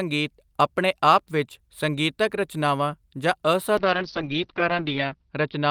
ਸੰਗੀਤ ਆਪਣੇ ਆਪ ਵਿੱਚ ਸੰਗੀਤਕ ਰਚਨਾਵਾਂ ਜਾਂ ਅਸਾਧਾਰਣ ਸੰਗੀਤਕਾਰਾਂ ਦੀਆਂ ਰਚਨਾਵਾਂ